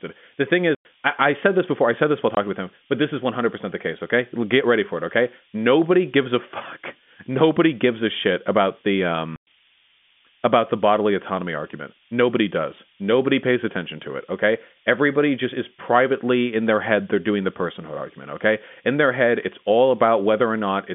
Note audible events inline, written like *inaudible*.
The thing is, I, I said this before. I said this while talking with him, but this is 100% the case. Okay, get ready for it. Okay, nobody gives a fuck. *laughs* Nobody gives a shit about the um about the bodily autonomy argument. Nobody does. Nobody pays attention to it, okay? Everybody just is privately in their head, they're doing the personhood argument, okay? In their head, it's all about whether or not